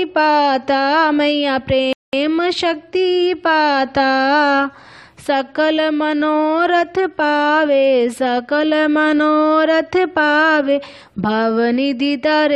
पाता मैया प्रेम शक्ति पाता सकल मनोरथ पावे सकल मनोरथ पावे भवनिधि तर